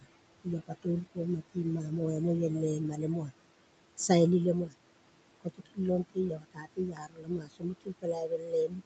Tiong pai tolipoma tema moiamoi ele ma lemoa. Saili lemoa. Kote kilong teio kata teiaro lemoa song mute el pelaivele nutua